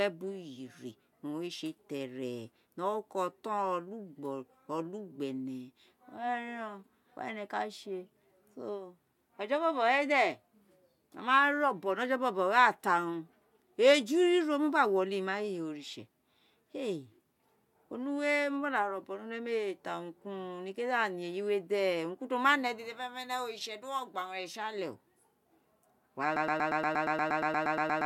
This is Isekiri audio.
biri uyiri owun re sé tẹrẹ, ni orukọ ọtọn ọlugbé ẹnẹ, were o, were ene kasé, so ojo bobo wé de ma ré obon ni ojọ bobo, uko a ta uruin, éju riro, owun o gba woli mo giri oritse éè oruwé ti, omo gbe da ré ọbọn ni omuoé méè tan urun ki uun niko éè da ne eyioé de, urum ki urun ti o ma n ẹ dede fenefene mo mu gbe oritse di uho gba urun re si de waloé